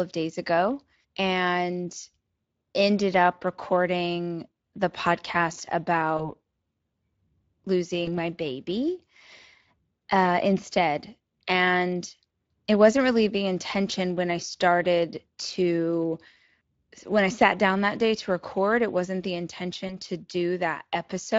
of days ago and ended up recording the podcast about losing my baby uh, instead. And it wasn't really the intention when I started to, when I sat down that day to record, it wasn't the intention to do that episode,